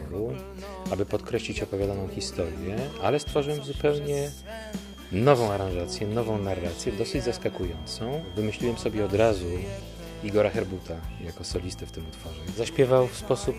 utworu, aby podkreślić opowiadaną historię, ale stworzyłem zupełnie nową aranżację, nową narrację, dosyć zaskakującą. Wymyśliłem sobie od razu Igora Herbuta jako solisty w tym utworze. Zaśpiewał w sposób